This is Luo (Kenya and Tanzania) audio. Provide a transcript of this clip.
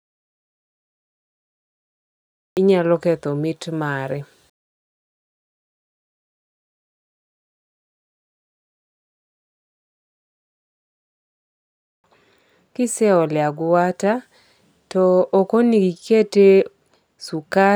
inyalo keth mit mare. Kise ole agwata to ok onengo ikete sukari